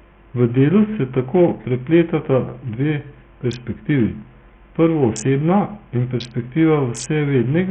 V delu se tako prepletata dve perspektivi, prvoosebna in perspektiva vsevednega